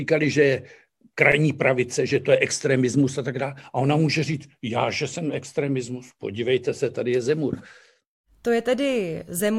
říkali, že je krajní pravice, že to je extremismus a tak dále. A ona může říct, já, že jsem extremismus, podívejte se, tady je Zemur. To je tedy Zemur